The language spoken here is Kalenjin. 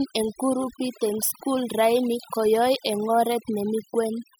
eng kurupit eng skul raini koyoe, eng oret nemi kwen